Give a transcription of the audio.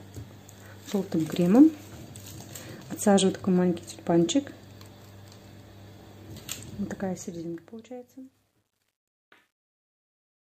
желтым кремом. Отсаживаю такой маленький тюльпанчик. Вот такая серединка получается.